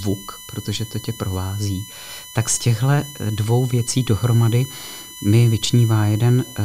zvuk, protože to tě provází, tak z těchto eh, dvou věcí dohromady mi vyčnívá jeden eh,